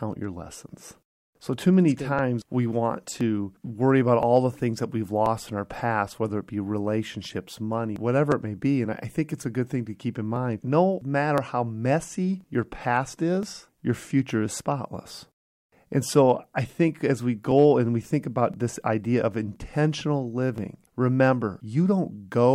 count your lessons. So, too many times we want to worry about all the things that we've lost in our past, whether it be relationships, money, whatever it may be. And I think it's a good thing to keep in mind. No matter how messy your past is, your future is spotless. And so, I think as we go and we think about this idea of intentional living, Remember, you don't go